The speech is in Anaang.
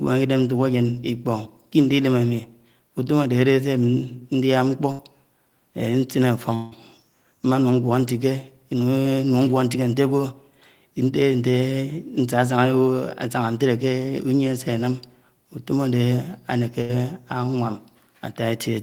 ekwénéke ke idem ntokejen ikpọn ké idé idém ami útom ade ade se ami ndia nkpo nsine afọn mmánún ngwo ntike nte ágwi idéhé nte nsá sáhá ewo ásáná ntele uyléh sé anám útom áde áneke áwám atá éti